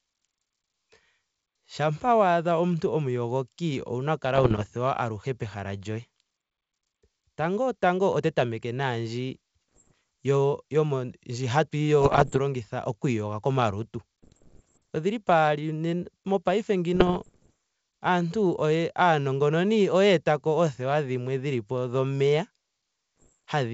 Shampa waadha omuntu omuyogoki owuna oku kala wuna othewa aluhe pehala lyoye. Tango tango ote tameke naandji yo- yo- ndji hatu iyogo ndji hatu longitha oku iyoga komalutu. Odhili paali. Mopaife ngeyi aantu aanongononi oyeetako oothewa dhimwe dhilipo dhomeya hadhi